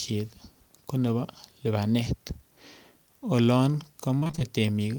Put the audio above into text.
ko nebo lipanet olon komoche temik